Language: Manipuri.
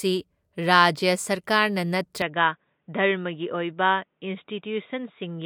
ꯑꯁꯤ ꯔꯥꯖ꯭ꯌ ꯁꯔꯀꯥꯔꯅ ꯅꯠꯇ꯭ꯔꯒ ꯙꯔꯃꯒꯤ ꯑꯣꯏꯕ ꯏꯟꯁꯇꯤꯇ꯭ꯌꯨꯁꯟꯁꯤꯡ